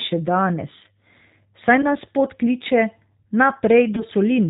še danes, saj nas pot kliče naprej do solin.